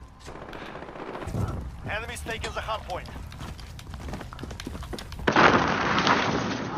Enemy's taken the hard point.